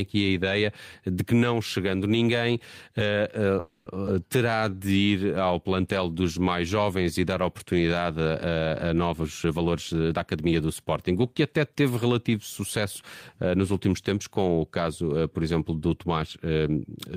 aqui a ideia de que não chegando ninguém terá de ir ao plantel dos mais jovens e dar oportunidade a, a novos valores da academia do Sporting, o que até teve relativo sucesso nos últimos tempos com o caso, por exemplo, do Tomás,